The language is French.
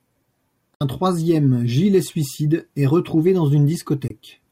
Un troisième gilet-suicide est retrouvé dans une discothèque.